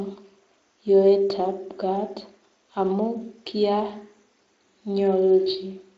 yoetab gaat amu kyanyolji